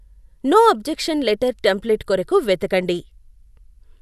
No objection letter template కొరకు వెతకండి.